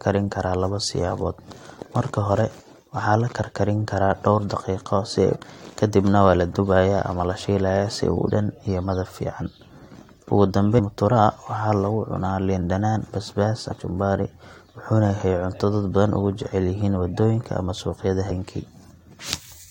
karin karaa labo siyaabood – marka hore waxaa la karkarin karaa dhowr daqiiqo si ay kadibna waa la dubayaa ama la shiilayaa si uu dhadhan iyo midab fiican. Ugu dambeyn, mutura waxaa lagu cunaa liin dhanaan, basbaas, kachumbari, wuxuuna yahay cunto dad badan ugu jecel yihiin waddooyinka ama suuqyada habeenkii.